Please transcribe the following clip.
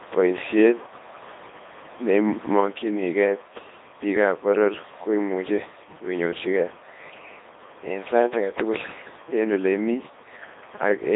boishet neimokyinikee biikab boror koimuche konyorchikee en sait aketug'ul en olee imii ak